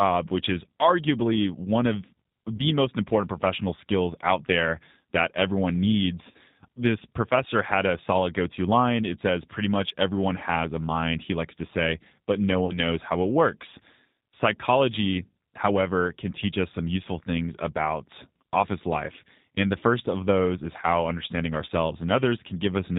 job, which is arguably one of the most important professional skills out there that everyone needs, this professor had a solid go to line. It says, pretty much everyone has a mind, he likes to say, but no one knows how it works. Psychology, however, can teach us some useful things about office life. And the first of those is how understanding ourselves and others can give us an